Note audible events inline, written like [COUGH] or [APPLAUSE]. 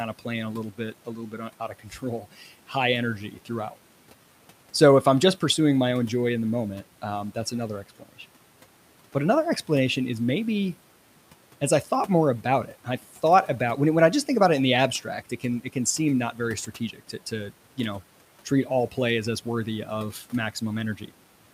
kind of playing a little bit a little bit out of control, [LAUGHS] high energy throughout. So if I'm just pursuing my own joy in the moment, um, that's another explanation. But another explanation is maybe as I thought more about it, I thought about when, when I just think about it in the abstract, it can it can seem not very strategic to, to you know treat all plays as worthy of maximum energy.